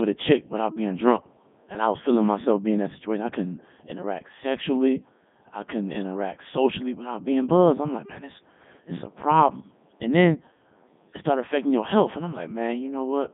with a chick without being drunk. And I was feeling myself being in that situation. I couldn't interact sexually. I couldn't interact socially without being buzzed. I'm like, man, this this is a problem. And then it started affecting your health. And I'm like, man, you know what?